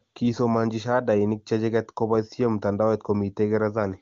Kisomanchi shahadainik chechiket koboisyei mtandaoit komitei Gerezanini.